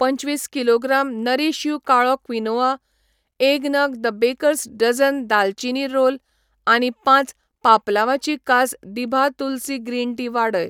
पंचवीस किलोग्राम नरीश यू काळो क्विनोआ, एक नग द बेकर्स डझन दालचिनी रोल आनी पांच पापलांवाची कास दिभा तुलसी ग्रीन टी वाडय.